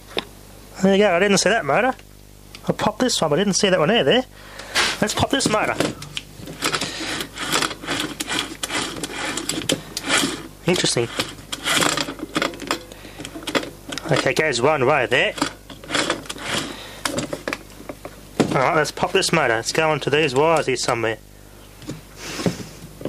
There you go, I didn't see that motor. I popped this one, but I didn't see that one there, there. Let's pop this motor. Interesting. Okay, goes one way there. Alright, let's pop this motor. It's going to these wires here somewhere.